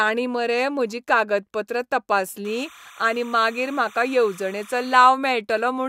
तांणी मरे म्हजीं कागदपत्रां तपासलीं आनी मागीर म्हाका येवजणेचो लाव मेळटलो म्हूण